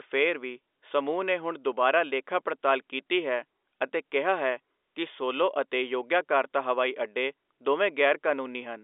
ਫਿਰ ਵੀ, ਸਮੂਹ ਨੇ ਹੁਣ ਦੁਬਾਰਾ ਲੇਖਾ ਪੜਤਾਲ ਕੀਤੀ ਹੈ ਅਤੇ ਕਿਹਾ ਹੈ ਕਿ ਸੋਲੋ ਅਤੇ ਯੋਗਯਾਕਾਰਤਾ ਹਵਾਈ ਅੱਡੇ ਦੋਵੇਂ ਗੈਰ ਕਾਨੂੰਨੀ ਹਨ।